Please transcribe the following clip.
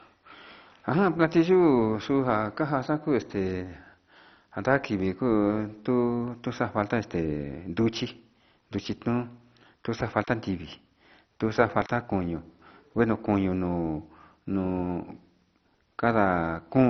Ajan platillo kuxa kanja xakuu este kuanda kivi kuu tuu tuxa'a falta este nduchi, nduchi tón, tuxa'a xandivi tuxa'a falta koño, bueno koño no'o no'o kada kon